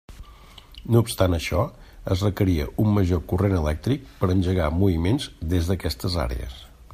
No obstant això, es requeria un major corrent elèctric per engegar moviments des d'aquestes àrees.